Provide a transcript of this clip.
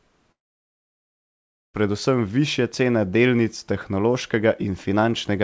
predvsem višje cene delnic tehnološkega in finančnega